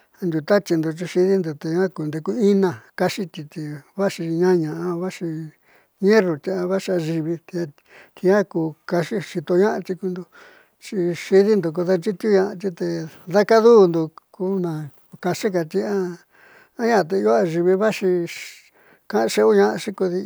ndiutatiundo xi xi'idindo te nuaá kundeeku ina kaaxiiti te vaaxi ñaña a vaaxi ñerruti a vaaxi ayiivi ti jiaa ku kaaxi xiitoña'ati kundo xi xi'idindo ko daanxiitoña'ati te dakodundo ku na kaaxiti a ñaa te io ayiivi vaaxi kaaxe'euña'axi kodi